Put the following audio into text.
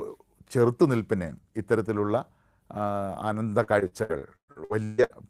ചെറുത്തുനിൽപ്പിന് ഇത്തരത്തിലുള്ള ആനന്ദ കാഴ്ചകൾ വലിയ